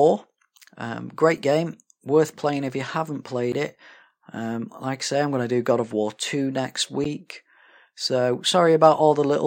War. Um, great game. Worth playing if you haven't played it. Um, like I say, I'm going to do God of War 2 next week. So sorry about all the little